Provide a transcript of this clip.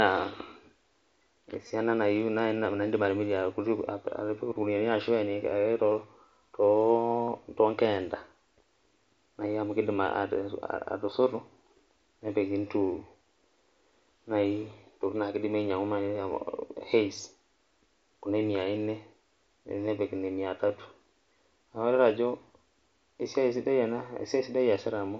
esiana naaji nayieu nidim atimirie atipika orkuniyani ashu tonkeenda, amu keidim atasotu nepik ntokiting naaji hays kuna emiya inne, nepik nemiya tatu ,neeku keitodolu aji esiai sidai ena esiai sidai eesitae amu